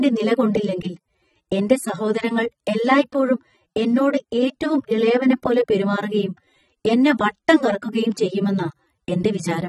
നിലകൊണ്ടില്ലെങ്കിൽ, എന്‍റെ സഹോദരങ്ങൾ എല്ലായ്പ്പോഴും എന്നോട് ഏറ്റവും ഇളയവനെപ്പോലെ പെരുമാറുകയും എന്നെ വട്ടം കറക്കുകയും ചെയ്യുമെന്നാ എന്‍റെ വിചാരം.